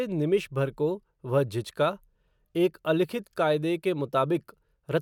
निमिष भर को, वह झिझका, एक अलिखित काय़दे के मुताबिक़,